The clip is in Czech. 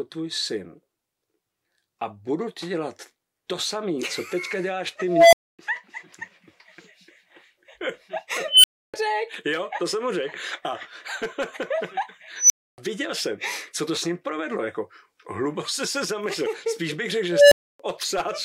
tvůj syn a budu ti dělat to samé, co teďka děláš ty řekl. Jo, to jsem řekl. A, viděl jsem, co to s ním provedlo. Jako hluboce se zamyslel. Spíš bych řekl, že otřáclo.